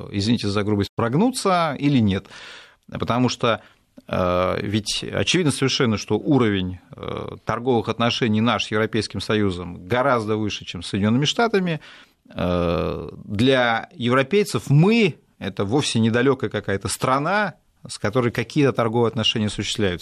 извините за грубость, прогнуться или нет. Потому что ведь очевидно совершенно, что уровень торговых отношений наш с Европейским Союзом гораздо выше, чем с Соединенными Штатами. Для европейцев мы это вовсе недалекая какая-то страна, с которой какие-то торговые отношения осуществляются.